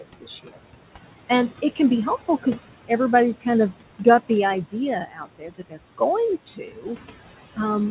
this this year. And it can be helpful because everybody's kind of got the idea out there that they're going to. Um,